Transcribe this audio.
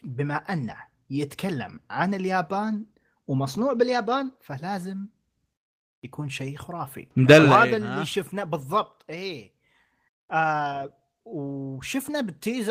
بما انه يتكلم عن اليابان ومصنوع باليابان فلازم يكون شيء خرافي هذا اللي شفناه بالضبط ايه آه وشفنا بالتيزر